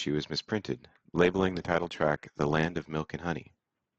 is misprinted, labeling the title track The Land of Milk and Honey.